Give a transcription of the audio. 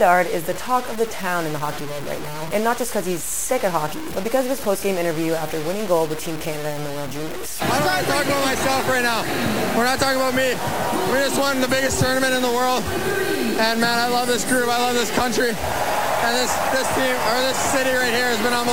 Bedard is the talk of the town in the hockey world right now, and not just because he's sick at hockey, but because of his post-game interview after winning gold with Team Canada in the World Juniors. I'm not talking about myself right now. We're not talking about me. We just won the biggest tournament in the world, and man, I love this group. I love this country, and this this team or this city right here has been